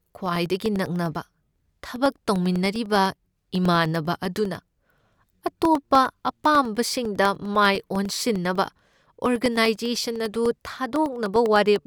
ꯈ꯭ꯋꯥꯏꯗꯒꯤ ꯅꯛꯅꯕ ꯊꯕꯛ ꯇꯧꯃꯤꯟꯅꯔꯤꯕ ꯏꯃꯥꯟꯅꯕ ꯑꯗꯨꯅ ꯑꯇꯣꯞꯄ ꯑꯄꯥꯝꯕꯁꯤꯡꯗ ꯃꯥꯏ ꯑꯣꯟꯁꯤꯟꯅꯕ ꯑꯣꯔꯒꯅꯥꯏꯖꯦꯁꯟ ꯑꯗꯨ ꯊꯥꯗꯣꯛꯅꯕ ꯋꯥꯔꯦꯞ